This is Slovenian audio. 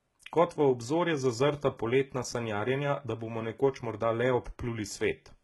Kot v obzorje zazrta poletna sanjarjenja, da bomo nekoč morda le obpluli svet.